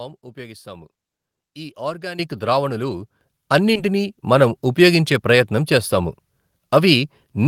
ఉపయోగిస్తాము. ఈ ఆర్గానిక్ ద్రావణులు అన్నింటినీ మనం ఉపయోగించే ప్రయత్నం చేస్తాము. అవి